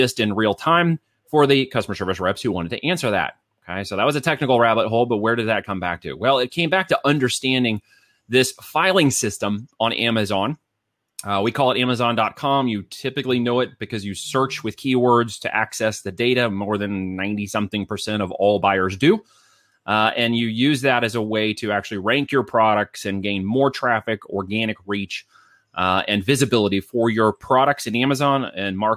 just in real time for the customer service reps who wanted to answer that. Okay, so that was a technical rabbit hole, but where did that come back to? Well, it came back to understanding this filing system on Amazon. Uh, we call it Amazon.com. You typically know it because you search with keywords to access the data. More than 90 something percent of all buyers do. Uh, and you use that as a way to actually rank your products and gain more traffic, organic reach, uh, and visibility for your products in Amazon. And marketing